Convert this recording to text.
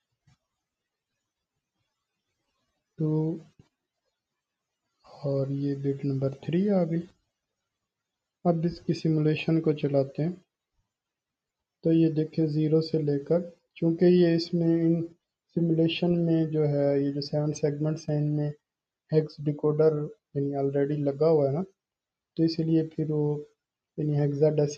to और ये bit number three आ गई अब इसकी सिमुलेशन को चलाते हैं तो ये देखें ज़ीरो से लेकर चूँकि ये इसमें इन सिमुलेशन में जो है ये जो सेवन सेगमेंट्स हैं इनमें हेक्स डिकोडर यानी ऑलरेडी लगा हुआ है ना तो इसलिए फिर वो यानी हेक्साडेसिमल